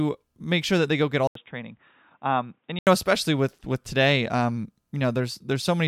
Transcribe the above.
make sure that they go get all this training. Um, and you know, especially with with today, um, you know, there's there's so many